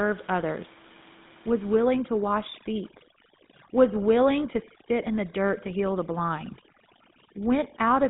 others, was willing to wash feet, was willing to spit in the dirt to heal the blind, went out of